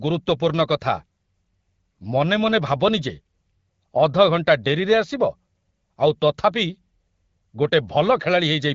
ଗୁରୁତ୍ୱପୂର୍ଣ୍ଣ କଥା । ମନେମନେ ଭାବନି ଯେ ଅଧ ଘଣ୍ଟା ଡେରିରେ ଆସିବ ଆଉ ତଥାପି ଗୋଟେ ଭଲ ଖେଳାଳି